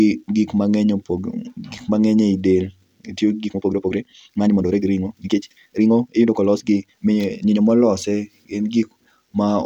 gi gik mangeny, gik mang'eny e del tiyo gi gik mopogore opogore mar mondo oreg ringo nikech ring'o iyudo kolos gi, nyinyo molose en gik ma